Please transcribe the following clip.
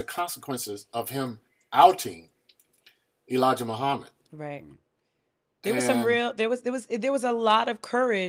the consequences of him outing Elijah Muhammad. Right. Mm. There was some real there was there was there was a lot of courage